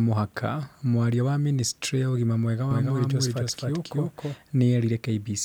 mũhaka,'mwaria wa ministry ya ugima mwega wa mwĩrĩ Josphat Kĩoko nĩ erire KBC